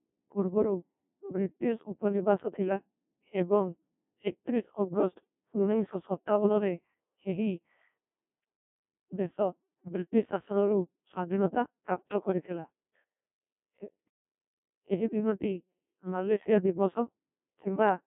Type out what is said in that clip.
କୁର୍ବରୂ ବ୍ରିଟିଜ ଉପନିବାସ ଥିଲା ଏବଂଗ ଅଗୌସ୍ଟ ରେ। ଯହୀ ଦେଶ ବ୍ରିଟିଜ ସାସନୋରୂ ସ୍ଵାଧିନତା କାପ୍ତ କରୀ ଥିଲା। ଯହୀ ଦିନୋଟୀ ମାଲେସିଯା ଦିବୋସୋ କିମବା।